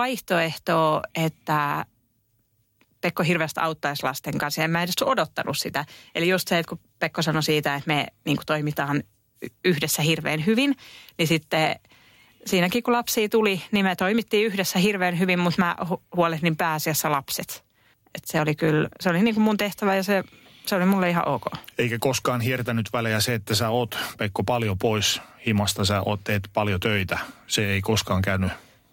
vaihtoehtoa, että Pekko hirveästi auttaisi lasten kanssa. En mä edes odottanut sitä. Eli just se, että kun Pekko sanoi siitä, että me niin kuin toimitaan yhdessä hirveän hyvin, niin sitten siinäkin kun lapsia tuli, niin me toimittiin yhdessä hirveän hyvin, mutta mä huolehdin pääasiassa lapset. Et se oli kyllä, se oli niin kuin mun tehtävä ja se, se oli mulle ihan ok. Eikä koskaan hiertänyt välejä se, että sä oot, Pekko, paljon pois himasta, sä oot, teet paljon töitä. Se ei koskaan käynyt